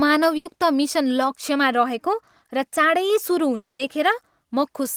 मानवयुक्त mission लक्ष्यमा रहेको र चाँडै सुरु देखेर म